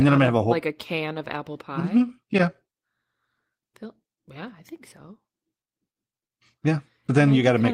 mean, then I'm gonna have a whole like a can of apple pie. Mm-hmm. Yeah. yeah, I think so. Yeah, but then you got to make